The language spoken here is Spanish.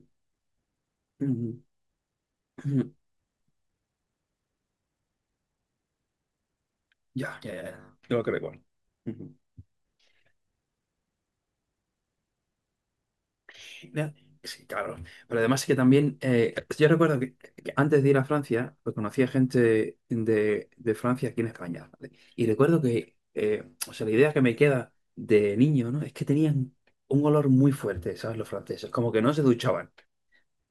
ujú, ujú. Ya, ya, ya. Yo lo creo igual. Ujú. Sí, claro. Pero además que también, eh, yo recuerdo que, que antes de ir a Francia, pues conocía gente de, de Francia aquí en España, ¿vale? Y recuerdo que, eh, o sea, la idea que me queda de niño, ¿no? Es que tenían un olor muy fuerte, ¿sabes? Los franceses, como que no se duchaban.